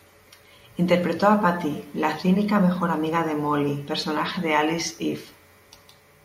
Interpretó a Patty, la cínica mejor amiga de Molly, personaje de Alice Eve.